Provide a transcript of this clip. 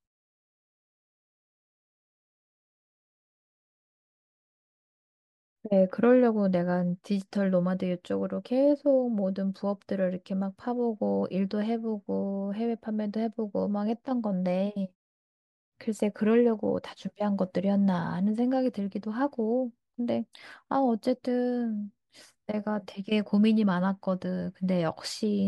네, 그러려고 내가 디지털 노마드 이쪽으로 계속 모든 부업들을 이렇게 막 파보고, 일도 해보고, 해외 판매도 해보고, 막 했던 건데, 글쎄, 그러려고 다 준비한 것들이었나 하는 생각이 들기도 하고. 근데, 아, 어쨌든 내가 되게 고민이 많았거든. 근데 역시